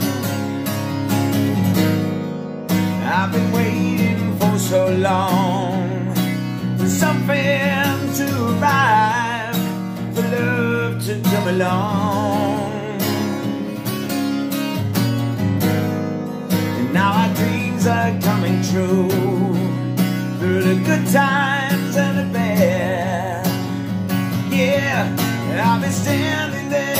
I've been waiting for so long for something to arrive, for love to come along. coming true through the good times and the bad. Yeah, I'll be standing there